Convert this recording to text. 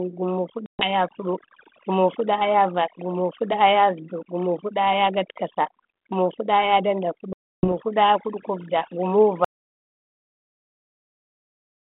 gumu fuɗu aya fuɗu, gumu fuɗu aya vaɗi, gumu fuɗu aya zədu, gumu fuɗu aya gatkasa, gumu fuɗu aya Dandafuɗu, fuɗu aya kuɗkufda, gumu vaɗ, aya